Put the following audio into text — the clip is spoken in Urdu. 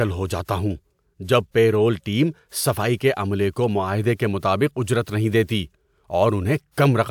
ہو جاتا ہوں جب پے رول ٹیم صفائی کے عملے کو معاہدے کے مطابق اجرت نہیں دیتی اور انہیں کم رقم